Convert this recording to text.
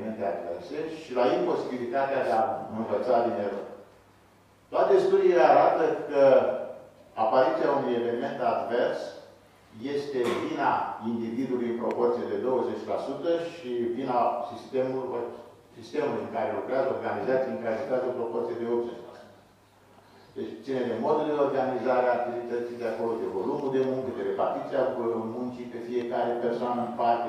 adverse și la imposibilitatea de a învăța din erori. Toate studiile arată că apariția unui eveniment advers este vina individului în proporție de 20% și vina sistemului, sistemului în care lucrează, organizației în care lucrează în proporție de 80%. Deci ține de modul de organizare a activității de acolo, de volumul de muncă, de repartiția uh, muncii pe fiecare persoană în parte,